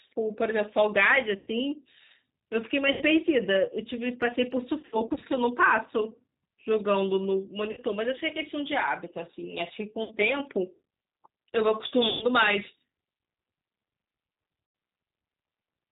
tipo, por exemplo, Fall Guys, assim, eu fiquei mais perdida. Eu tive, passei por sufocos que eu não passo jogando no monitor, mas acho que é questão de hábito, assim. Acho que com tempo eu vou acostumando mais.